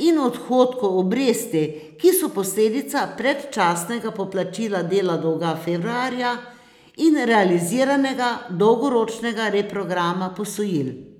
in odhodkom obresti, ki so posledica predčasnega poplačila dela dolga februarja in realiziranega dolgoročnega reprograma posojil.